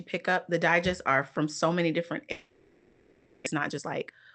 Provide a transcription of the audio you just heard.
pick up, the Digests are from so many different not just like